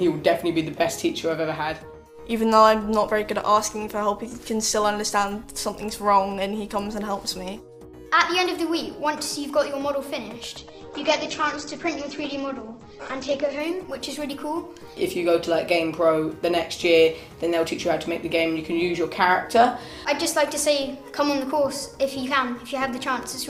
he would definitely be the best teacher I've ever had. Even though I'm not very good at asking for help, he can still understand something's wrong and he comes and helps me. At the end of the week, once you've got your model finished, you get the chance to print your 3D model and take it home, which is really cool. If you go to like Game Pro the next year, then they'll teach you how to make the game and you can use your character. I'd just like to say, come on the course if you can, if you have the chance, it's